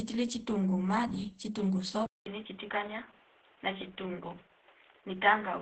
injitili chitungu maji, chjitungu swaumu chini chiti kanya nachi tungo ni tangawizi